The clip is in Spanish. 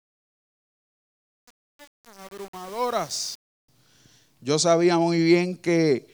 y me decía tantas cosas abrumadoras. Yo sabía muy bien que